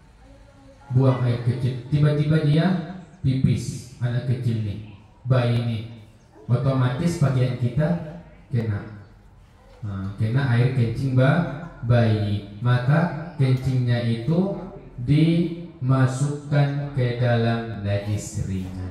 buang air kecil. Tiba-tiba dia pipis anak kecil nih, bayi ini. Otomatis bagian kita kena kena air kencing ba bayi maka kencingnya itu dimasukkan ke dalam najis ringan